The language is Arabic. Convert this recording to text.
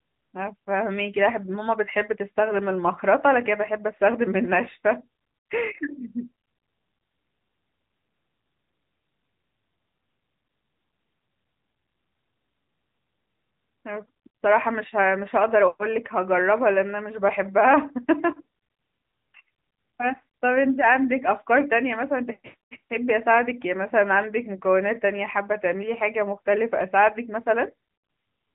آه، فاهمين كده أحب- ماما بتحب تستخدم المخرطة لكن أنا بحب استخدم الناشفة بصراحة مش ه... مش هقدر اقولك هجربها لان انا مش بحبها بس طب انت عندك افكار تانية مثلا تحبي اساعدك يا مثلا عندك مكونات تانية حابة تعملي حاجة مختلفة اساعدك مثلا